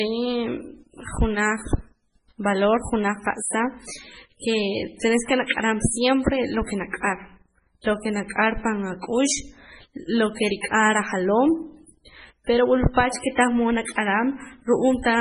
re' junaj valor junaj qa'sa ke tenés ke naq'aram siempre lo ke nak'ar lo ke nak'ar pan ak'ux lo ke rik'ar ajaloom pero wul pach ke tahmood nak'aram ru'uum